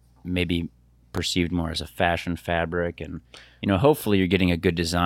maybe perceived more as a fashion fabric and you know hopefully you're getting a good design